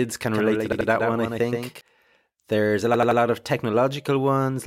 can relate to that one, I think. There's a lot of technological ones